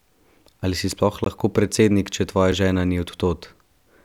Ali si sploh lahko predsednik, če tvoja žena ni od tod?